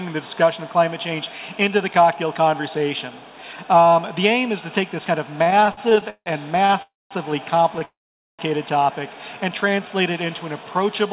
the discussion of climate change into the cocktail conversation. Um, the aim is to take this kind of massive and massively complicated topic and translate it into an approachable